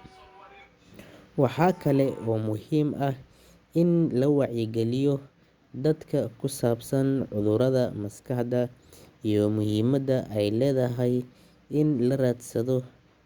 Waxa kale oo muhiim ah in la wacyigeliyo dadka ku saabsan cudurrada maskaxda iyo muhiimadda ay leedahay in la raadsado